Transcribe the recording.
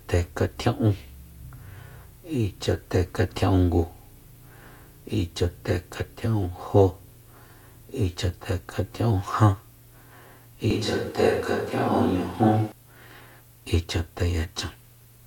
ichatekatjia'ún ichatekatjia'ungu ichatekatjia'unjó ichatekatjia'unjan ichatekatjia'unñujú ichateyachan